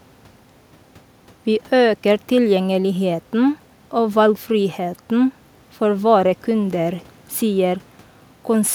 Vi øker tilgjengeligheten og valgfriheten for våre kunder, sier